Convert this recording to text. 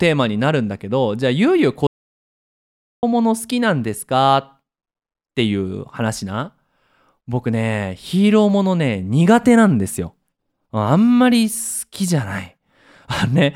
テーマになるんだけどじゃあゆうゆう個ーもの好きなんですかっていう話な僕ねヒーローものね苦手なんですよあんまり好きじゃないあね